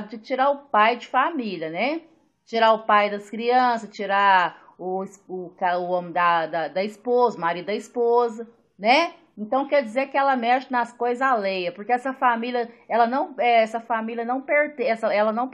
de tirar o pai de família, né? Tirar o pai das crianças, tirar o, o, o homem da, da, da esposa, o marido da esposa, né? Então quer dizer que ela mexe nas coisas alheias, porque essa família, ela não, é, essa família não pertence, ela não